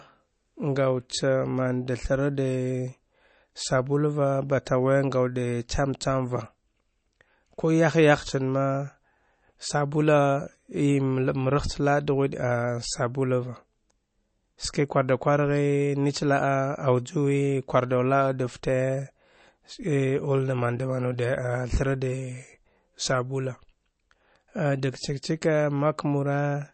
nga wud cha manda thra dee sabulava batagh we nga wul cham chamva ku yah yah chan ma sabula ei marah cha la’a dghwiɗ a sabula va ski kwar da kwar ghee nich la’a aujuwi kwar daw la’a dafte ei oui da man da manu wude a thra dee sabula a dag chik ckiee mak mure